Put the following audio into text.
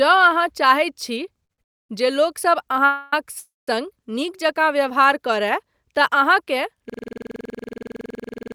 अहाँ चाहैत छी जे लोकसब अहाँक सङ्ग नीक जकाँ व्यवहार करय तँ अहाँकेँ